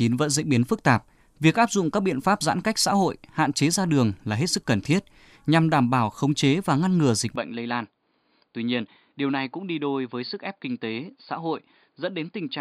vẫn diễn biến phức tạp, việc áp dụng các biện pháp giãn cách xã hội, hạn chế ra đường là hết sức cần thiết – nhằm đảm bảo khống chế và ngăn ngừa dịch bệnh lây lan. Tuy nhiên, điều này cũng đi đôi với sức ép kinh tế, xã hội, dẫn đến tình